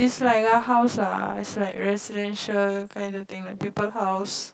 it's like a house lah it's like a residential kinda thing like people house